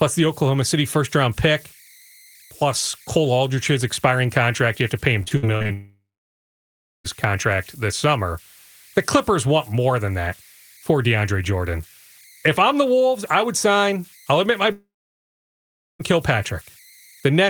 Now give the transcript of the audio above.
plus the Oklahoma City first round pick plus Cole Aldrich's expiring contract. You have to pay him two million his contract this summer. The Clippers want more than that for DeAndre Jordan. If I'm the Wolves, I would sign. I'll admit my Kilpatrick. The Nets